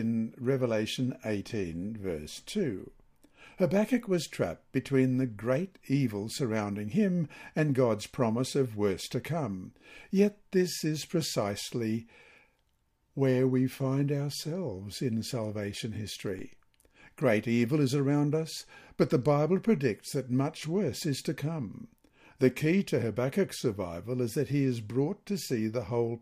in Revelation 18, verse 2. Habakkuk was trapped between the great evil surrounding him and God's promise of worse to come. Yet this is precisely where we find ourselves in salvation history. Great evil is around us, but the Bible predicts that much worse is to come. The key to Habakkuk's survival is that he is brought to see the whole